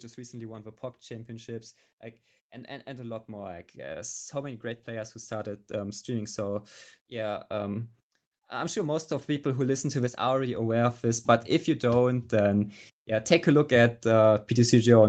just recently won the POC championships, like and and, and a lot more. Like uh, so many great players who started um, streaming. So yeah, um, I'm sure most of people who listen to this are already aware of this. But if you don't, then yeah, take a look at uh, PTCGO on